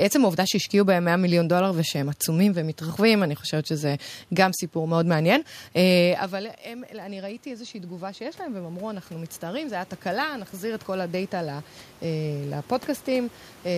עצם העובדה שהשקיעו בהם 100 מיליון דולר ושהם עצומים ומתרחבים, אני חושבת שזה גם סיפור מאוד מעניין. אה, אבל הם, אני ראיתי איזושהי תגובה שיש להם, והם אמרו, אנחנו מצטערים, זה היה תקלה, נחזיר את כל הדאטה אה, לפודקאסטים, אה,